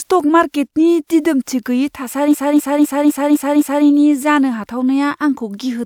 Stock मार्केटनि दिदोमथि गोयि थासारिनि जानो हाथावनाया आंखौ गिहोदों।